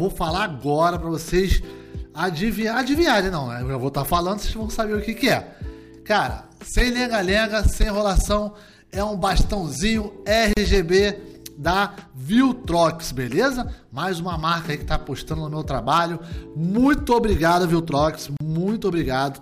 vou falar agora para vocês adivinhar, adivinharem não, né? Eu já vou estar tá falando, vocês vão saber o que que é Cara, sem lenga-lenga, sem enrolação, é um bastãozinho RGB da Viltrox, beleza? Mais uma marca aí que tá apostando no meu trabalho. Muito obrigado, Viltrox, muito obrigado,